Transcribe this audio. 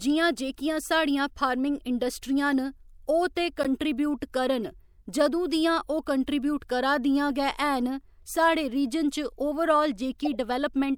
जि'यां जेह्कियां साढ़ियां फार्मिंग इंडस्ट्रियां न ओह् ते कंट्रीब्यूट करन जदूं दियां ओह् कंट्रीब्यूट करा दियां गै है'न साढ़े रीजन च ओवरआल जेह्की डेवल्पमेंट